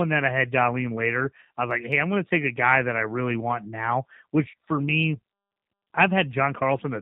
that I had Dahlin later. I was like, hey, I'm going to take a guy that I really want now, which for me, I've had John Carlson a